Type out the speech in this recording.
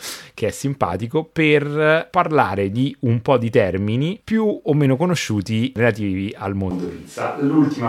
che è simpatico, per parlare di un po' di termini più o meno conosciuti relativi al mondo pizza. L'ultima